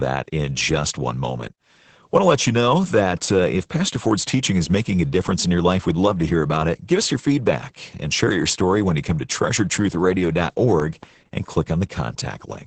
that in just one moment. I want to let you know that uh, if Pastor Ford's teaching is making a difference in your life, we'd love to hear about it. Give us your feedback and share your story when you come to treasuredtruthradio.org and click on the contact link.